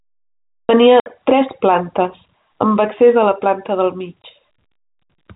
Tenia tres plantes, amb accés a la planta del mig.